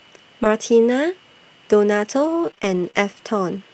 Martina Donato and Afton